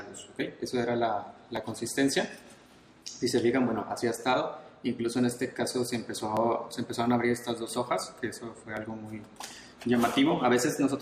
luz. Eso era la, la consistencia. Si se fijan, bueno, así ha estado. Incluso en este caso se, empezó, se empezaron a abrir estas dos hojas, que eso fue algo muy, llamativo. A veces nosotros